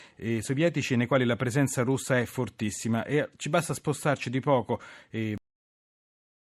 eh, sovietici nei quali la presenza russa è fortissima e ci basta spostarci di poco eh,